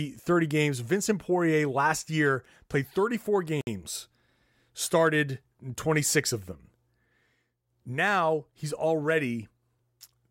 30 games. Vincent Poirier last year played 34 games. Started 26 of them. Now he's already